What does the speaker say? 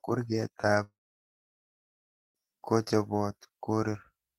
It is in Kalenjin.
kurgetab kochopot korir